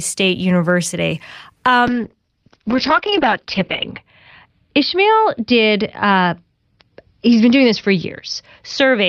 State University. Um, we're talking about tipping. Ismail did. Uh, he's been doing this for years. Surveys,